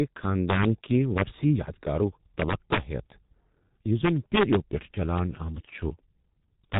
خاندان کہ ورثی یادگارک توقع ہیتھ یُس زَن پیرِیو پیٹھہٕ چلان آمُت چھُ ۔